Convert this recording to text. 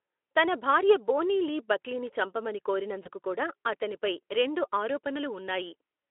తన భార్య Bonnie Lee బక్లీని చంపమని కోరినందుకు కూడా అతనిపై రెండు ఆరోపణలు ఉన్నాయి.